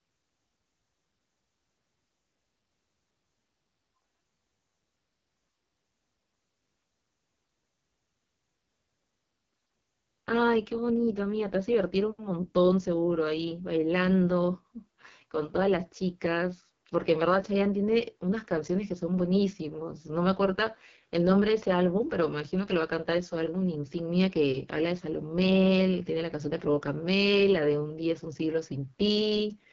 Ay, qué bonito, amiga. Te vas a divertir un montón seguro ahí, bailando con todas las chicas. Porque en verdad Chayanne tiene unas canciones que son buenísimas. No me acuerdo el nombre de ese álbum, pero me imagino que lo va a cantar en su álbum insignia que habla de Salomé, tiene la canción de Provócame, la de Un día es un siglo sin ti,